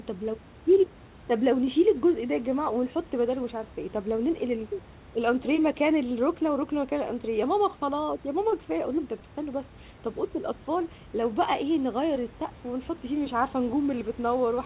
طب لو نشيل طب لو نشيل الجزء ده يا جماعه ونحط بداله مش عارفه ايه طب لو ننقل ال... الانتريه مكان الركنه والركنه مكان الانتريه يا ماما خلاص يا ماما كفايه اقول لهم طب استنوا بس طب اوضه الاطفال لو بقى ايه نغير السقف ونحط فيه مش عارفه نجوم اللي بتنور